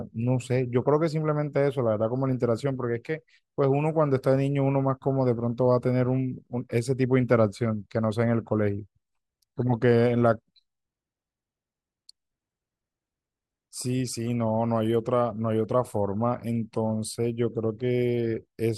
no sé, yo creo que simplemente eso, la verdad, como la interacción, porque es que pues uno cuando está niño, uno más como de pronto va a tener un, un- ese tipo de interacción que no sea en el colegio. Como que en la Sí, sí, no, no hay otra, no hay otra forma. Entonces, yo creo que esa